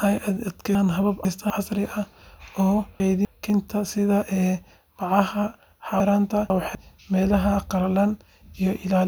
ay adeegsadaan habab casri ah oo kaydinta sida bacaha hawo-xiran, meelaha qalalan, iyo ilaalinta